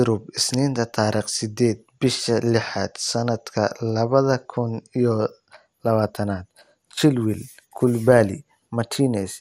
Yurub Isniinta tariq sedeed, bisha lixaad, sanadka labada kun iyo labatanad: Chilwell, Koulibaly, Martinez,